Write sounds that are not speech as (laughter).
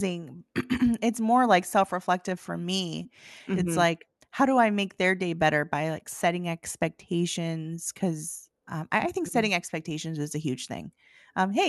(clears throat) it's more like self-reflective for me. Mm-hmm. It's like how do I make their day better by like setting expectations cuz um, I, I, think mm-hmm. setting expectations is a huge thing. Um, hey,